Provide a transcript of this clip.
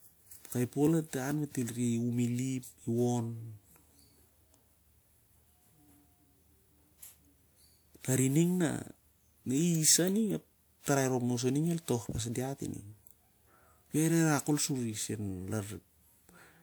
Kai phol na diat inan de't el hum ilim, ivon, tasi ning na isisah ining ep tarai rop basa ining el toh pas diat rehreh rak khel suri, ep